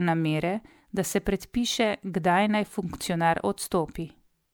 namere, da se predpiše, kdaj naj funkcionar odstopi.